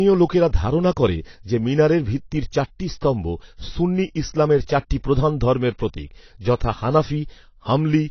লোকেরা ধারণা করে যে, মিনারের ভিত্তির চারটি স্তম্ভ সুন্নি ইসলামের চারটি প্রধান ধর্মের প্রতীক, যথা হানাফী, হাম্বলী,